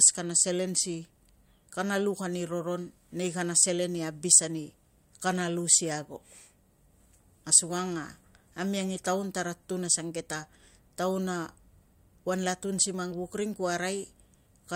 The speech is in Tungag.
kana selen si kana luk ani roron, nei kana selen i abis ani kana lu asi ago. Asukang amiang i taun tara tun asukangke ta, taun a kuanla tung si mang vuk ring ku arai,